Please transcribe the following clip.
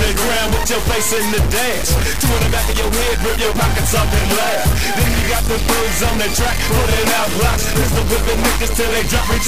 the ground with your face in the dash. Uh. Two in the back of your head, rip your pockets off and laugh. Then you got them fools on the track, pulling out blocks. Pistol whipping niggas till they drop, reaching